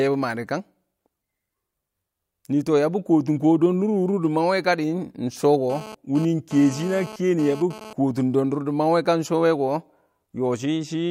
kɛbʊ ma dɪ kang nɪ tɔ yabɪ kɔtɪn kɔwɪ dɔndʊr wʊrɪ kashɪ ɪng shɔ kɔ, wʊnɪ ɪng kɛshɪ na kɛ nɪ yabɪ kɔtɪn dɔndʊr dɪ man wɛ kashɪ ɪng shɔ kɔ, yɔshɪ shi